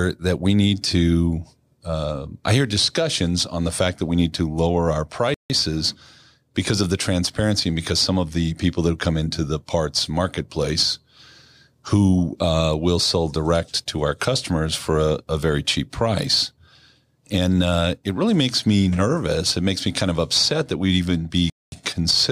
that we need to, uh, I hear discussions on the fact that we need to lower our prices because of the transparency and because some of the people that come into the parts marketplace who uh, will sell direct to our customers for a, a very cheap price and uh, it really makes me nervous. It makes me kind of upset that we'd even be considering